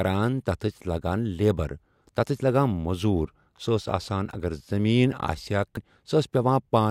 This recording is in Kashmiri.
کران تتھ ٲسۍ لگان لیبر تتھ ٲسۍ لگان موٚضوٗر سہٕ ٲسۍ آسان اگر زٔمیٖن آسیہِ ہا سۄ ٲسۍ پیٚوان پانے